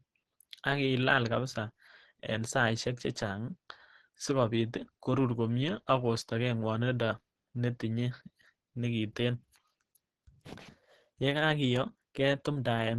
ak killak kilal kabisa en saishek chechang sikobit korur komie akosto gee ngwonindo netinyee nekiten. Yekakiyoo ketumdae